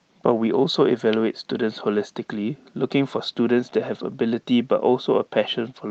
but we also evaluate students holistically looking for students that have ability but also A passion for